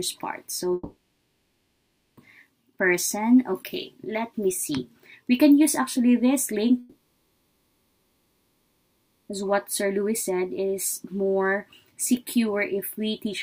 part. So Person, okay, let me see. We can use actually this link as what Sir Louis said, it is more secure if we teachers